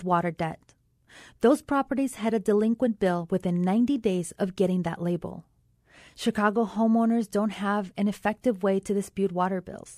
water debt. Those properties had a delinquent bill within 90 days of getting that label. Chicago homeowners don't have an effective way to dispute water bills.